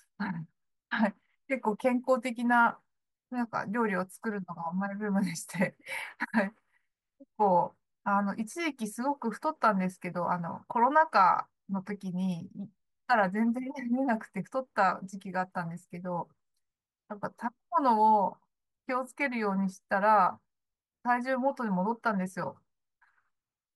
はいはい結構健康的な、なんか料理を作るのがマイブームでして、はい結構、あの、一時期すごく太ったんですけど、あの、コロナ禍の時に、行ったら全然 見えなくて太った時期があったんですけど、なんか食べ物を気をつけるようにしたら、体重元に戻ったんですよ。